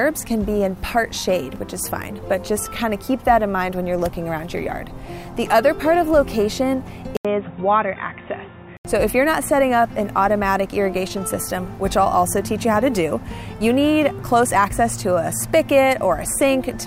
herbs can be in part shade, which is fine, but just kind of keep that in mind when you're looking around your yard. The other part of location is water access. So if you're not setting up an automatic irrigation system, which I'll also teach you how to do, you need close access to a spigot or a sink to